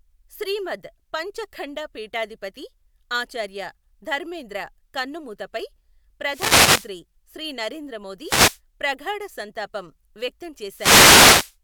శ్రీమద్ పంచఖండ పీఠాధిపతి ఆచార్య ధర్మేంద్ర కన్నుమూతపై ప్రధానమంత్రి శ్రీ నరేంద్ర మోదీ ప్రగాఢ సంతాపం వ్యక్తం చేశారు.